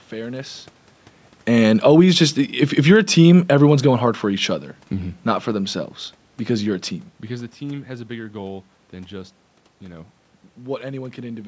fairness and always just if, if you're a team, everyone's going hard for each other, mm-hmm. not for themselves because you're a team. Because the team has a bigger goal than just, you know, what anyone can